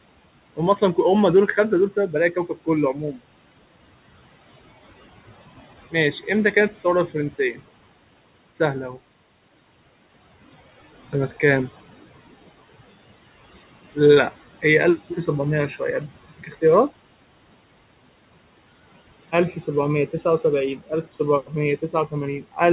هم أصلا هم دول الخمسة دول سبب بلايا الكوكب كله عموما ماشي إمتى كانت الثورة الفرنسية سهلة أهو سنة كام؟ لا هي 1700 شوية أديك اختيارات 1779 1789